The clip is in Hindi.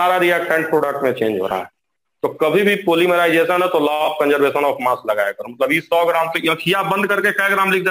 सारा रिएक्टेंट प्रोडक्ट में चेंज हो रहा है तो कभी भी पोलीमराइजेशन है तो law of conservation of mass लगाया करो मतलब सौ ग्राम से तो बंद करके कै ग्राम लिख